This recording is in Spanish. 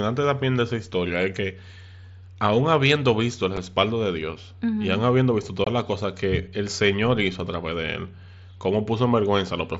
también de esa historia es que, aún habiendo visto el respaldo de Dios y aún habiendo visto todas las cosas que el Señor hizo a través de Él, cómo puso en vergüenza a los